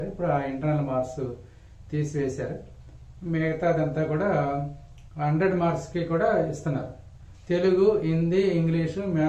ఇప్పుడు ఆ internal marks తీసివేశారు మిగతాదంతా కూడా హండ్రెడ్ మార్క్స్కి కూడా ఇస్తున్నారు తెలుగు హిందీ ఇంగ్లీషు